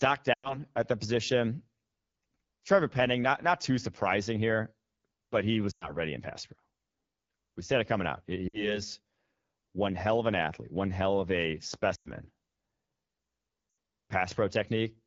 Stock down at the position. Trevor Penning, not not too surprising here, but he was ready in pass pro. We said it coming out. He is one hell of an athlete, one hell of a specimen. Pass pro technique,